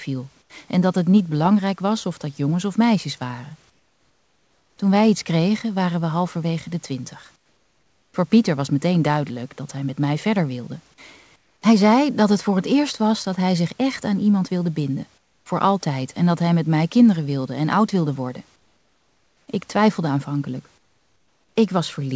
viel en dat het niet belangrijk was of dat jongens of meisjes waren. Toen wij iets kregen, waren we halverwege de twintig. Voor Pieter was meteen duidelijk dat hij met mij verder wilde. Hij zei dat het voor het eerst was dat hij zich echt aan iemand wilde binden, voor altijd, en dat hij met mij kinderen wilde en oud wilde worden. Ik twijfelde aanvankelijk. Ik was